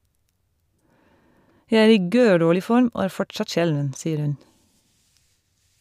- Jeg er i gørrdårlig form og er fortsatt skjelven, sier hun.